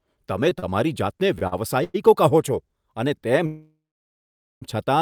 તમે તમારી જાતને વ્યાવસાયિકો કહો છો અને તેમ છતાં